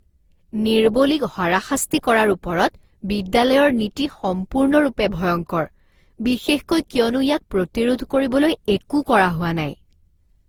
নিৰ্বলীক হাৰাশাস্তি কৰাৰ ওপৰত বিদ্যালয়ৰ নীতি সম্পূৰ্ণৰূপে ভয়ংকৰ, বিশেষকৈ কিয়নো ইয়াক প্ৰতিৰোধ কৰিবলৈ একো কৰা হোৱা নাই।